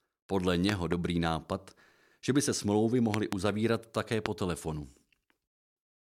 podle něho dobrý nápad, že by se smlouvy mohly uzavírat také po telefonu.